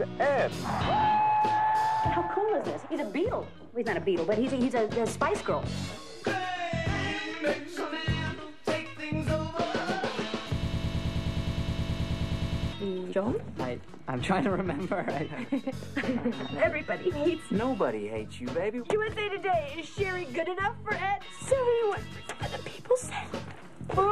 Ed. How cool is this? He's a Beatle. he's not a Beatle, but he's a, he's a, a Spice Girl. Hey, be John. I, I'm trying to remember. I, Everybody hates you. Nobody hates you, baby. USA Today, is Shari good enough for Ed? 71% of people said.